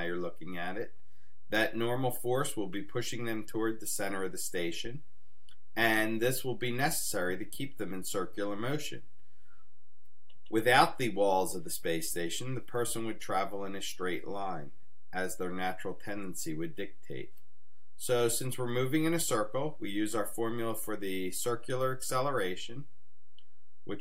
you're looking at it. That normal force will be pushing them toward the center of the station, and this will be necessary to keep them in circular motion. Without the walls of the space station, the person would travel in a straight line, as their natural tendency would dictate. So since we're moving in a circle, we use our formula for the circular acceleration, which